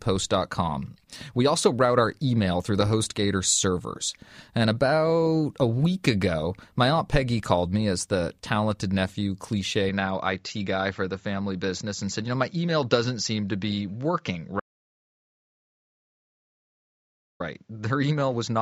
emilypost.com. We also route our email through the HostGator servers. And about a week ago, my Aunt Peggy called me as the talented nephew, cliche now IT guy for the family business, and said, You know, my email doesn't seem to be working right right. Her email was